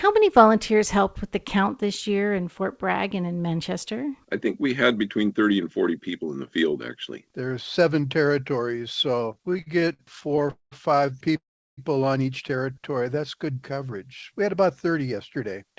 How many volunteers helped with the count this year in Fort Bragg and in Manchester? I think we had between 30 and 40 people in the the field, actually. There's seven territories, so we get four or five people on each territory. That's good coverage. We had about 30 yesterday,